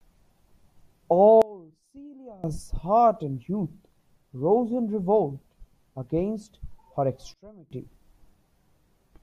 All Celia's heart and youth rose in revolt against her extremity.